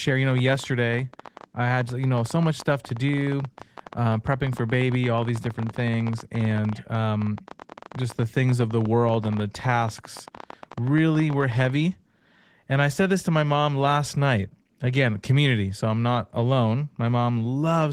share. You know, yesterday I had you know so much stuff to do, uh, prepping for baby, all these different things, and um, just the things of the world and the tasks really were heavy. And I said this to my mom last night again, community. So I'm not alone. My mom loves